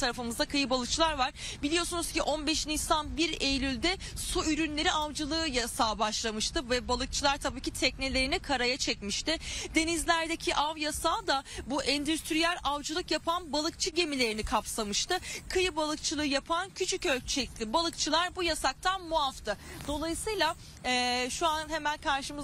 tarafımızda kıyı balıkçılar var. Biliyorsunuz ki 15 Nisan 1 Eylül'de su ürünleri avcılığı yasağı başlamıştı ve balıkçılar tabii ki teknelerini karaya çekmişti. Denizlerdeki av yasağı da bu endüstriyel avcılık yapan balıkçı gemilerini kapsamıştı kıyı balıkçılığı yapan küçük ölçekli balıkçılar bu yasaktan muaftı. Dolayısıyla e, şu an hemen karşımızda